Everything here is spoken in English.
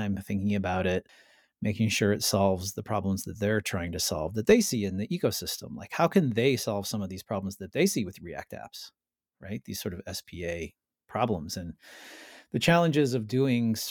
thinking about it, making sure it solves the problems that they're trying to solve that they see in the ecosystem. Like, how can they solve some of these problems that they see with React apps, right? These sort of SPA problems and the challenges of doing